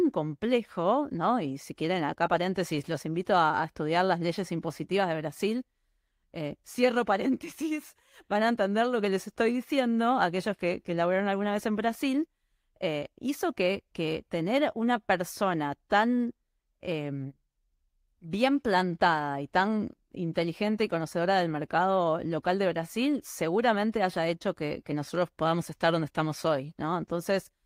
complejo, ¿no? Y si quieren, acá paréntesis, los invito a, estudiar las leyes impositivas de Brasil. Eh, cierro paréntesis, van a entender lo que les estoy diciendo, aquellos que, que laboraron alguna vez en Brasil, eh, hizo que, tener una persona tan bien plantada y tan inteligente y conocedora del mercado local de Brasil seguramente haya hecho que, nosotros podamos estar donde estamos hoy, ¿no? Entonces,